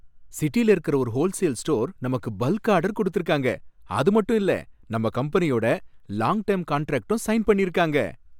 சிட்டில இருக்கிற ஒரு ஹோல்சேல் ஸ்டோர் நமக்கு பல்க் ஆர்டர் குடுத்துருக்காங்க. அது மட்டும் இல்லை, நம்ம கம்பெனியோட லாங் டெர்ம் கான்ட்ராக்டும் சைன் பண்ணிருக்காங்க.